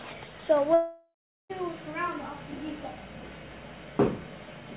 so what do with a round off, you need to